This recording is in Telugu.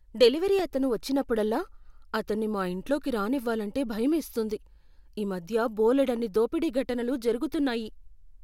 డెలివరీ అతను వచ్చినప్పుడల్లా, అతన్ని మా ఇంట్లోకి రానివ్వాలంటే భయమేస్తుంది. ఈ మధ్య బోలెడన్ని దోపిడీ ఘటనలు జరుగుతున్నాయి.